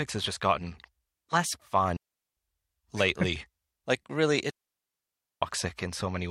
has just gotten less fun lately. like, really, it toxic in so many